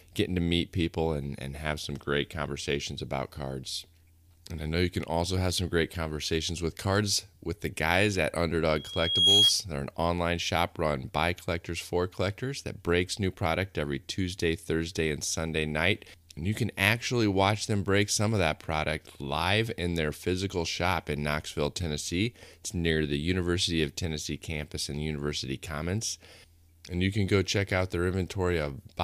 getting to meet people and, and have some great conversations about cards. And I know you can also have some great conversations with cards with the guys at Underdog Collectibles. They're an online shop run by collectors for collectors that breaks new product every Tuesday, Thursday, and Sunday night. And you can actually watch them break some of that product live in their physical shop in Knoxville, Tennessee. It's near the University of Tennessee campus and University Commons. And you can go check out their inventory of